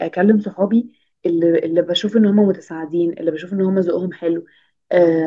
اكلم صحابي اللي اللي بشوف ان هم متساعدين اللي بشوف ان هم ذوقهم حلو آه